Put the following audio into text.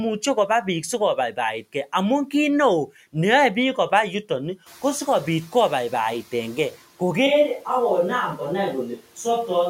komuche koba biik sikobaibaitkee amun kitneoo nimeyoe pik kopa yutoni kosikobit kobaibaitenkeekoker akonam konai kole sopto ano